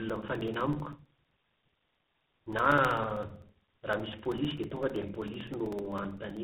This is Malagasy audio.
olona mifanena amiko, na a raha misy pôlisy dia tonga dia ny pôlisy no anontaniana